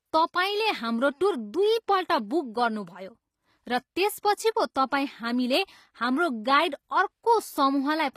तपाईँले हाम्रो टुर दुईपल्ट बुक गर्नुभयो र त्यसपछि पो तपाईँ हामीले हाम्रो गाइड अर्को समूहलाई